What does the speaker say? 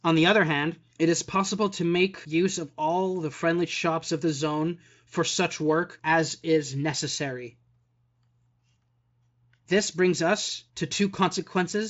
On the other hand, it is possible to make use of all the friendly shops of the zone for such work as is necessary. This brings us to two consequences